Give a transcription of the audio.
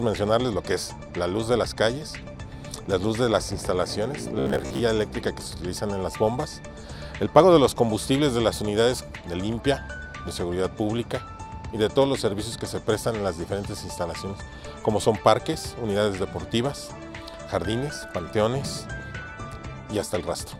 mencionarles lo que es la luz de las calles, la luz de las instalaciones, la energía eléctrica que se utilizan en las bombas, el pago de los combustibles de las unidades de limpia, de seguridad pública y de todos los servicios que se prestan en las diferentes instalaciones, como son parques, unidades deportivas, jardines, panteones y hasta el rastro.